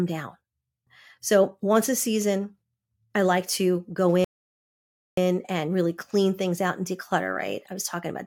down. So once a season, I like to go in and really clean things out and declutter, right? I was talking about